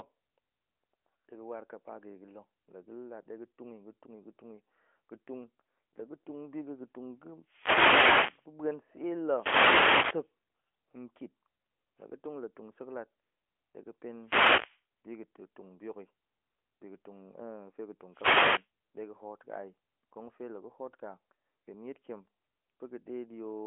ɗe ga̱ war kapa ga̱ yi ga̱ la̱, la ga̱ la̱ lat, ɗe ga̱ tung yi ga̱ tung yi ga̱ tung yi ga̱ tung, la ga̱ tung bi ga̱ ga̱ tung ga̱ ɓuen se la tung sek ntit, la ga̱ tung la tung sek lat, ɗe ga̱ pen bi ga̱ tung bi hok yi, bi ga̱ tung fe ga̱ tung kapa hok ni ɗe ga̱ hoot ka yi, kong ga̱fe la ga̱ hoot ka, ga̱ niet tiem, pa̱ ga̱ ɗe di yoooo